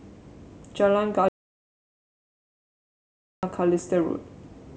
Jalan Gali Macalister Road